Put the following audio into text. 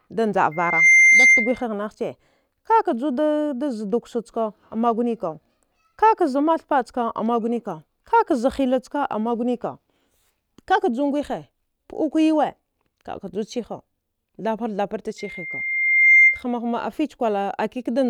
da njada vara da fiti gwihe nhaci, ka ka ju da za dawassa chaka muguna ka za mthapa maguna ka kaza hiliya chaka maguna ka, ka ka juw bwihi, puduka ye yuwe ka ka ju chiha zthhrate thabrate chiheka hm hm fici ikwara da kila da